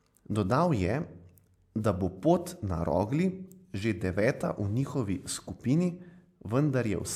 Dodal je, da bo pot na Rogli že deveta v njihovi skupini, vendar je